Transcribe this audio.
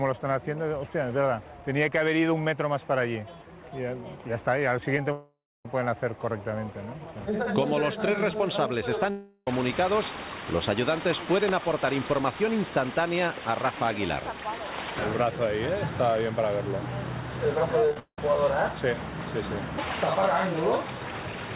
lo están haciendo, hostia, es verdad, tenía que haber ido un metro más para allí. Ya, está, y al siguiente pueden hacer correctamente. Como los tres responsables están intercomunicados, los ayudantes pueden aportar información instantánea a Rafa Aguilar. El brazo ahí, ¿eh? Está bien para verlo. ¿El brazo de esta jugadora? Sí, sí, sí. Tapar ángulos.